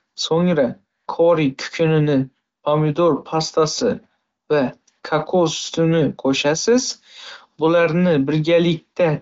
so'ngra kori kukuni, pomidor pastasi va kokos sutini qo'shasiz. Bularni birgalikda